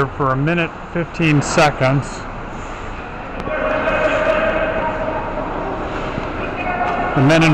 for a minute 15 seconds. The men in